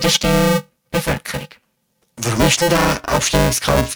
der Stimmbevölkerung. Warum ist denn der Abstimmungskampf